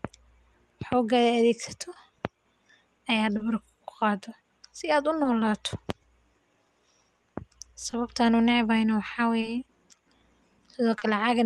qaado madax xanuun